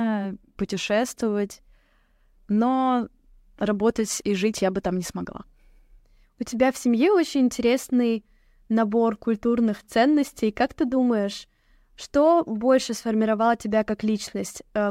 путешествовать, но работать и жить я бы там не смогла. У тебя в семье очень интересный набор культурных ценностей. Как ты думаешь, что больше сформировало тебя как личность? Э,